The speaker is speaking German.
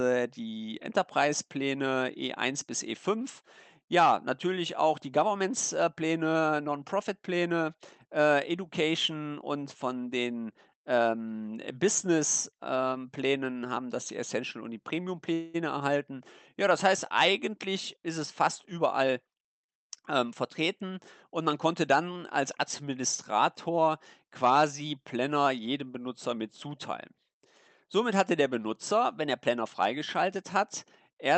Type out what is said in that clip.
die Enterprise-Pläne E1 bis E5. Ja, natürlich auch die Governments-Pläne, äh, Non-Profit-Pläne, äh, Education und von den ähm, Business-Plänen ähm, haben das die Essential und die Premium-Pläne erhalten. Ja, das heißt, eigentlich ist es fast überall ähm, vertreten und man konnte dann als Administrator quasi Planner jedem Benutzer mit zuteilen. Somit hatte der Benutzer, wenn er Planner freigeschaltet hat,